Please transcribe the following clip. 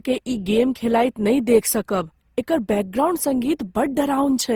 ई game खेलाइत नहि देखि सकब। एकर बैकग्राउन्ड सङ्गीत बड़ डेराउन